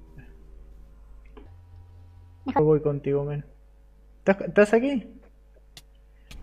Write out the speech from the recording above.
Mejor voy contigo, men. ¿Estás aquí?